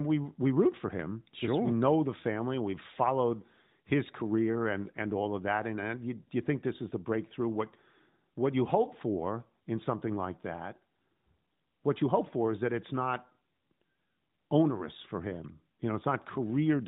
we we root for him. Sure. Just, we know the family. We've followed his career and and all of that, and, and you you think this is the breakthrough? What what you hope for in something like that, what you hope for is that it's not onerous for him. You know, it's not career